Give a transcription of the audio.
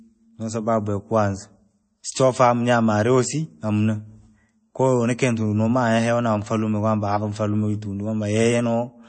Nosababu ya kwanza, sichofaa mnyama ari wasii amuna, konikintu namaa yahewa namfalumi kwamba avaa mfalme wa itundwi kwamba yeye noo-